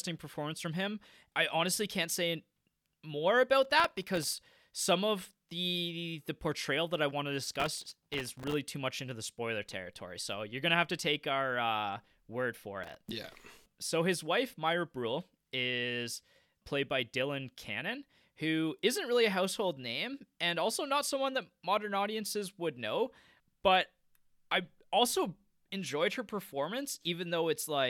performance from him. I honestly can't say more about that because some of the the portrayal that I want to discuss is really too much into the spoiler territory. So you're gonna have to take our uh, word for it. Yeah. So his wife Myra Bruhl is played by Dylan Cannon, who isn't really a household name and also not someone that modern audiences would know. But I also enjoyed her performance, even though it's like